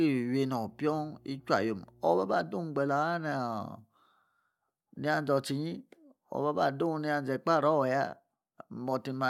iwi einoor piong itu ayom oba ba dung igbele otchi inyi oba da dung yanze ekpari oor ya buti imanzi